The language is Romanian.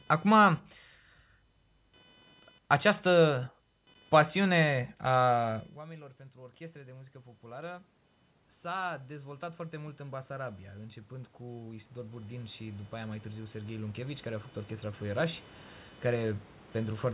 acum, această pasiune a oamenilor pentru orchestre de muzică populară s-a dezvoltat foarte mult în Basarabia, începând cu Isidor Burdin și după aia mai târziu Serghei Lunchevici, care a făcut orchestra Fluieraș, care pentru foarte